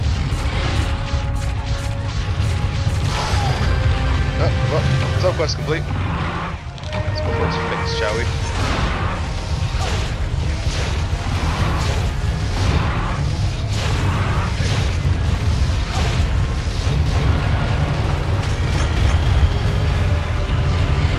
Oh, well, sub quest complete. Let's go for its fix, shall we?